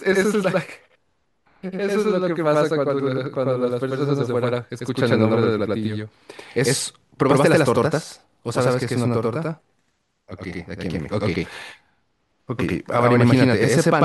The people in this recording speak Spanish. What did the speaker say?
esa es la, Eso es lo que pasa cuando, la- cuando las personas de fuera escuchan el nombre del platillo. Es, ¿probaste las tortas? ¿O sabes qué es una torta? Ok, de aquí en México. Ok, ok. Ahora imagínate, ese pan,